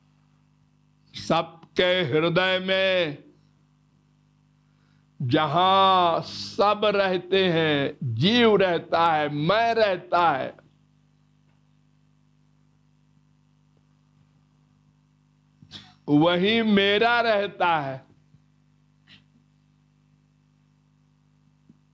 सबके हृदय में जहां सब रहते हैं जीव रहता है मैं रहता है वही मेरा रहता है